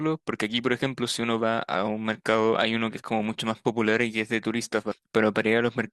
solo? Porque aquí, por ejemplo, si uno va a un mercado, hay uno que es como mucho más popular y que es de turistas, pero para ir a los